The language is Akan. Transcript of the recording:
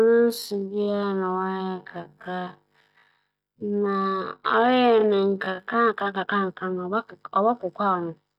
no, ͻwͻ dɛ ͻhyɛ ase nkakrankra. Sɛ ͻhyɛ ase nkakrankra a